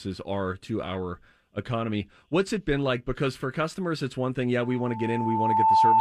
are to our economy. What's it been like? Because for customers, it's one thing. Yeah, we want to get in. We want to get the services